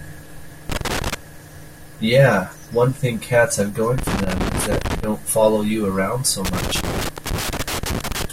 Yeah, one thing cats have going for them is that they don't follow you around so much.